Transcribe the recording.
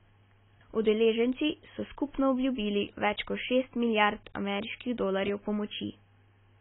Udeleženci so skupno obljubili več kot šest milijard ameriških dolarjev pomoči.